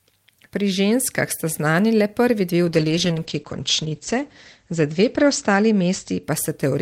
Pri ženskah sta znani le prvi dve udeleženki končnice, za dve preostali mesti pa se